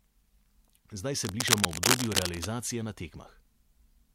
Zdaj se bližamo obdobju realizacije na tekmah.